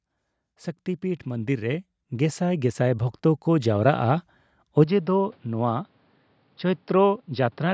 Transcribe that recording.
ᱥᱚᱠᱛᱤᱯᱤᱴᱷ ᱢᱚᱱᱫᱤᱨ ᱨᱮ ᱜᱮᱥᱟᱭ ᱜᱮᱥᱟᱭ ᱵᱷᱚᱠᱛᱚ ᱠᱚ ᱡᱟᱣᱨᱟᱜᱼᱟ ᱚᱡᱮ ᱫᱚ ᱱᱚᱣᱟ ᱪᱳᱭᱛᱨᱚ ᱡᱟᱛᱛᱨᱟ